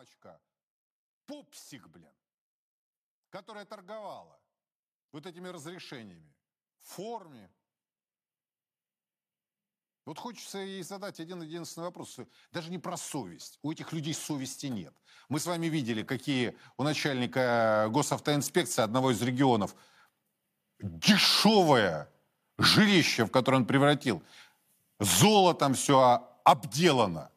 дамочка, пупсик, блин которая торговала вот этими разрешениями в форме. Вот хочется ей задать один единственный вопрос. Даже не про совесть. У этих людей совести нет. Мы с вами видели, какие у начальника э, госавтоинспекции одного из регионов дешевое жилище, в которое он превратил. Золотом все обделано.